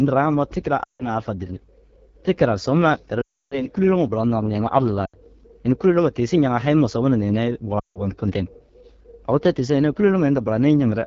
danni raŋimmo tikiraa na au ru fade bêi. TIkiraa sob na erru ini kololoma buran na unnu inuu Alla lai ini kôloloma tiisi ñeŋaa haima sob na neene i buran kun ten. Au te tiisoo ini ai kûluloma inta buranii njiŋare